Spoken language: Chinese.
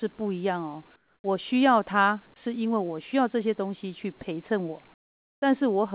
是不一样哦。我需要它，是因为我需要这些东西去陪衬我。但是我